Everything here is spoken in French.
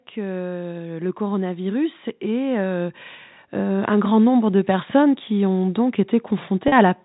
euh, le coronavirus et euh, euh, un grand nombre de personnes qui ont donc été confrontées à la